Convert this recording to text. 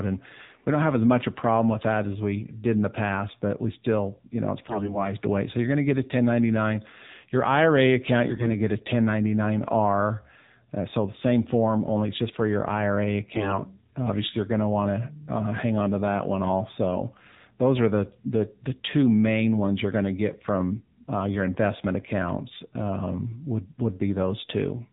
and we don't have as much a problem with that as we did in the past. But we still, you know, it's probably wise to wait. So you're going to get a 1099. Your IRA account, you're going to get a 1099R uh, so the same form, only it's just for your IRA account. Obviously, you're going to want to uh, hang on to that one also. Those are the the, the two main ones you're going to get from uh, your investment accounts. Um, would would be those two.